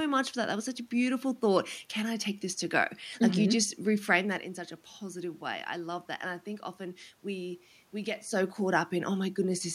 much for that. That was such a beautiful thought. Can I take this to go? Like mm-hmm. you just reframe that in such a positive way. I love that. And I think often we we get so caught up in, oh my goodness, this